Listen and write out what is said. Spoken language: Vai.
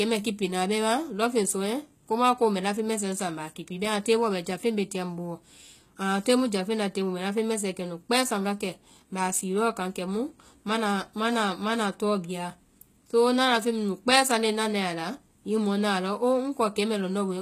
oo,